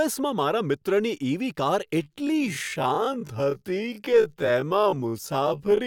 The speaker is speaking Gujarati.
યુ.એસ.માં મારા મિત્રની ઈ.વી. કાર એટલી શાંત હતી કે તેમાં મુસાફરી